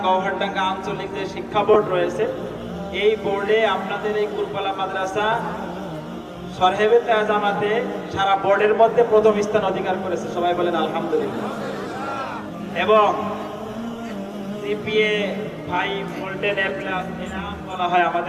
গৌহারডাঙ্গা আঞ্চলিক যে শিক্ষা বোর্ড রয়েছে এই বোর্ডে আপনাদের এই কুরপালা মাদ্রাসা সরহেবের জামাতে সারা বোর্ডের মধ্যে প্রথম স্থান অধিকার করেছে সবাই বলেন আলহামদুলিল্লাহ এবং সিপিএ ভাই ফোল্টেন এ বলা হয় আমাদের